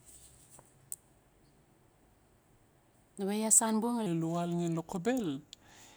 inawe ya san buxa ngali luxal xen lokobel